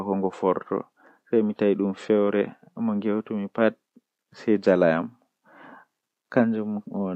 kanjum mi